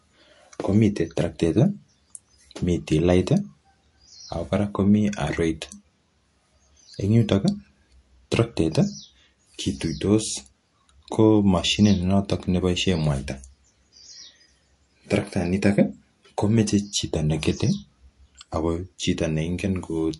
komiten: terektait, mi tilait, ago kora komi aroiten yutun, terektait kituitos komoshinit noto neboisie mwaita. Terekta inito komoche chito negete ago chito neimuch